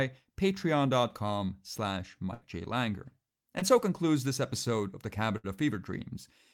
patreon.com slash Mike J Langer. And so concludes this episode of The Cabinet of Fever Dreams.